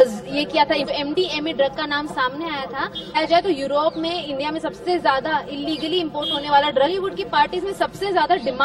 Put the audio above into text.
ये किया था एम ड्रग का नाम सामने आया था था जाए तो यूरोप में इंडिया में सबसे ज़्यादा इलीगली इम्पोर्ट होने वाला ड्रग बॉलीवुड की पार्टीज में सबसे ज़्यादा